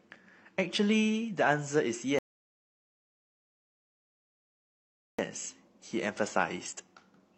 actually the answer is yes he emphasised